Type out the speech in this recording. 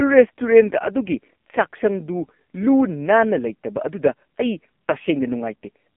Restaurant ꯑꯗꯨꯒꯤ ꯆꯥꯛꯁꯪꯗꯨ ꯂꯨ-ꯅꯥꯟꯅ ꯂꯩꯇꯕ ꯑꯗꯨꯗ ꯑꯩ ꯇꯁꯦꯡꯅ ꯅꯨꯡꯉꯥꯏꯇꯦ ꯫